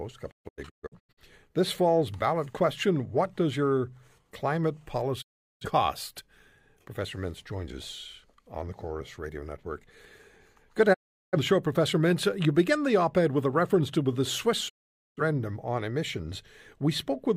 Post a couple of days ago. This fall's ballot question What does your climate policy cost? Professor Mintz joins us on the Corus Radio Network. Good to the show, Professor Mintz. You begin the op ed with a reference to the Swiss referendum on emissions. We spoke with